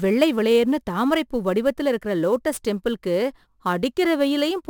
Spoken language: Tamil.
வெள்ளை வெளேர்ன்னு தாமரைப் பூ வடிவத்துல இருக்கற லோட்டஸ் டெம்பிளுக்கு, அடிக்கற வெயிலையும்